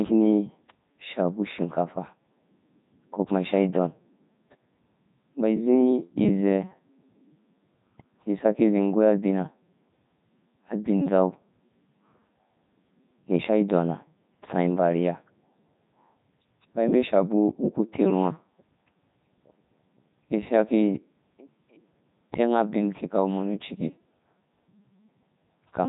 kini shapu ushinkafa ko kuma ishaa idong mba zi izɛ mi saki zĩ goi abina abin dzau nu ishaa dɔrha tsã mba ni iya mba be shabu wuku terhu nga ki saki tɛng abin kika we mɔ nu ciki leama